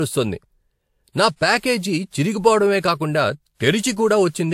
. నా ప్యాకేజీ చిరిగిపోవడమే కాకుండా తెరిచి కూడా వచ్చింది.